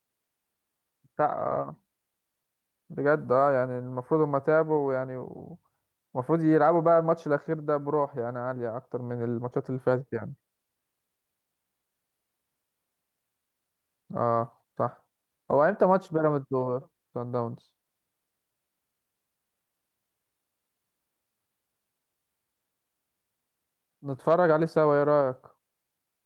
لا اه بجد اه يعني المفروض هم تعبوا يعني و- المفروض يلعبوا بقى الماتش الاخير ده بروح يعني عالية اكتر من الماتشات اللي فاتت يعني اه صح هو امتى ماتش بيراميدز وصن داونز نتفرج عليه سوا ايه رايك